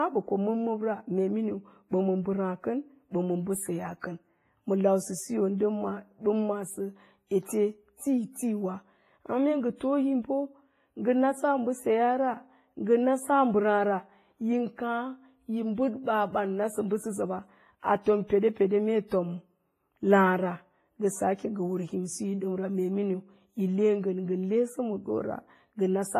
mbə ko məbməbra mee miniu mbəráá kən mba ma mbəseyaa kən, ma lausiso mbən ma'asə ete titiwa. Pə mee ngə too himbə ngə nasa mbəse yaara ngə nasa mbəráára, yin káá yi bəd baa ban nasə mbəsəsə ɓa, a tom peɗe peɗe mee to láára ngə sake ngə wər himsisora, me miniu ngə nasaa mbəráára yi le ngən ngə lesə